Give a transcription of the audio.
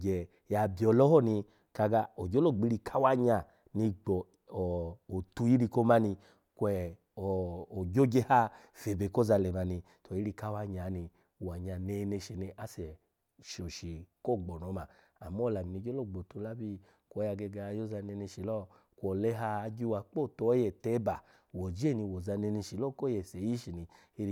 hagye ya byo ole ho ni, kaga ogyolo gbi iri ka awanya ni gbo o-out iri komami kwe o-iri ko gyogye ha febe koza lemani to iri kawa niyani wanya neneshi ni ase shoshi ko gbo ni oma amo olamu ni gyolo gbotu labi kwo oya gege ya yoza neneshi lo kwo ole ha agyuwa kpo out oye teba, woje ni woza neneshi lo ko yese yishi ni iri